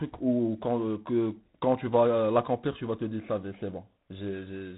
truc où quand, euh, que, quand tu vas l'accomplir, tu vas te dire, ça va, c'est bon, j'ai j'ai-